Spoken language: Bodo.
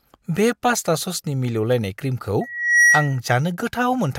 बे पास्ता ससनि मिलौलायनाय क्रिमखौ आं जानो गोथाव